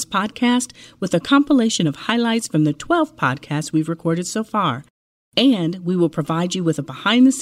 podcast with a compilation of highlights from the 12 podcasts we've recorded so far. And we will provide you with a behind the